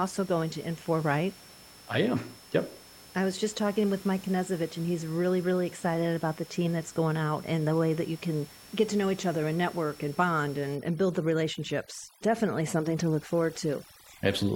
also going to Infor, right? I am. Yep. I was just talking with Mike Knezovich, and he's really, really excited about the team that's going out and the way that you can get to know each other and network and bond and, and build the relationships. Definitely something to look forward to. Absolutely.